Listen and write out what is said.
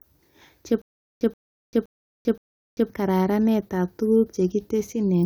Cheboishee kararanetab tuguk chekitesyi eng